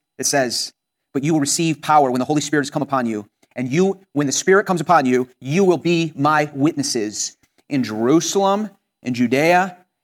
it says, but you will receive power when the Holy Spirit has come upon you. And you, when the Spirit comes upon you, you will be my witnesses in Jerusalem, in Judea,